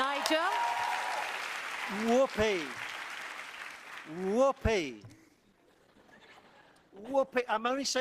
Nigel? Whoopee. Whoopee. Whoopi, I'm only saying